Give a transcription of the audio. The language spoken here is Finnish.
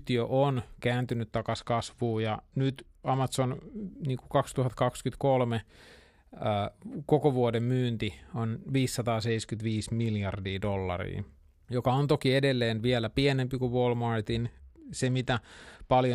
yhtiö on kääntynyt takaisin kasvuun ja nyt Amazon niin kuin 2023 ää, koko vuoden myynti on 575 miljardia dollaria, joka on toki edelleen vielä pienempi kuin Walmartin. Se, mitä paljon